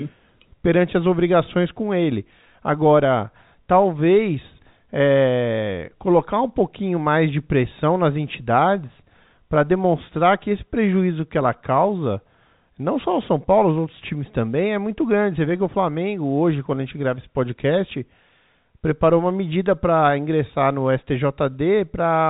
perante as obrigações com ele. Agora, talvez é, colocar um pouquinho mais de pressão nas entidades para demonstrar que esse prejuízo que ela causa não só o São Paulo, os outros times também, é muito grande. Você vê que o Flamengo, hoje, quando a gente grava esse podcast, preparou uma medida para ingressar no STJD para